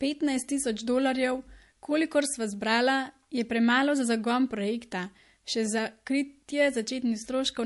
Petnajst tisoč dolarjev, kolikor sva zbrala, je premalo za zagon projekta, še za kritje začetnih stroškov